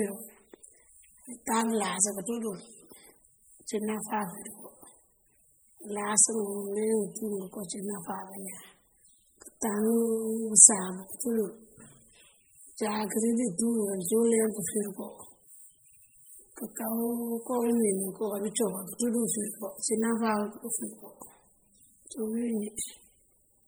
këëntan ngëlas këënţúundël. Ací náfá fërigo, ngëlas ungun bëliyëng tú ngooko ací náfá bañaan. Këëntan bëësáab këënţúrël, cánkëridí tú, ací uleemp fërigo. Këënká koowí mëëwín nëëwí oká kánbí coka këënţú dí fërigo. Ací náfá u fërigo ţí bíiwinjí.